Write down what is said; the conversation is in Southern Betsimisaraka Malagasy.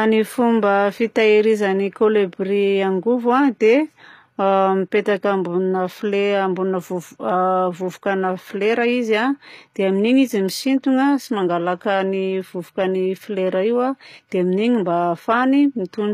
Ny fomba fitahirizan'ny kôlibria angovo a dia a mipetaka ambonina fle- ambonina vovoka- vovokana flera izy a dia amin'igny izy misintona sy mangalaka ny vovokany flera io a dia amin'igny mba ahafahany mitondra